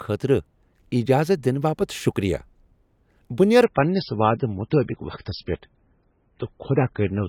خٲطرٕ اجازت دنہ باپت شکریہ بہٕ نیرٕ پنٛنس وعد مطابق وقتس پیٹھ تہٕ خداہ کٔرۍنوٕ